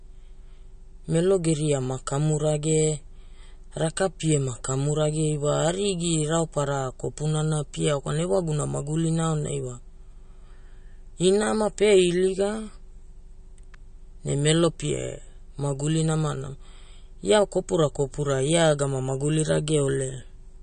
Melo geria makamu rage, raka pie ma kamu rage iwa. Arigi raopara kopunana pie ao. Kwlana ewaguna magulina aonai wa ina ama pe iliga ne melo pie maguli namanama. Ia kopurakopura ia gama maguli rageole,